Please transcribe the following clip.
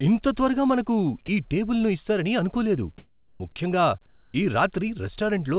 ఇంత త్వరగా మనకు ఈ టేబులును ఇస్తారని అనుకోలేదు, ముఖ్యంగా ఈ రాత్రి రెస్టారెంట్లో